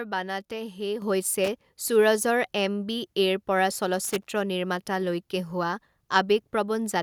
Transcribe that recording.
বানাতে হে' হৈছে সূৰজৰ এম বি এৰ পৰা চলচ্চিত্ৰ নিৰ্মাতা লৈকে হোৱা আবেগপ্ৰৱণ